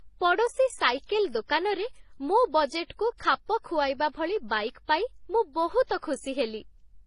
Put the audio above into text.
ପଡ଼ୋଶୀ ସାଇକେଲ୍ ଦୋକାନରେ ମୋ ବଜେଟ୍‌କୁ ଖାପ ଖୁଆଇବା ଭଳି ବାଇକ୍ ପାଇ ମୁଁ ବହୁତ ଖୁସି ହେଲି।